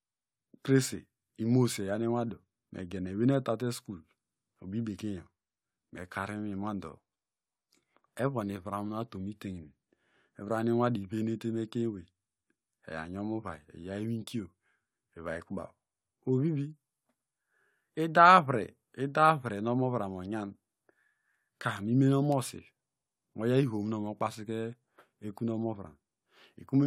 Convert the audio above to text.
Krese imomosi eyanu inwadu megena ewey nu etate sukul enu bekeyn ekar inwi mado evon ivram nu atom itekine ivram nu inwadu ivenete mu ekeinyewey ey yon mu uvay eyaw inwikiyọ mo vay kubaio ovivi, ida vire, ida avire nu omovram oyan ka mi mene omomosi oya ivom now okpasike ekun omovram ikunu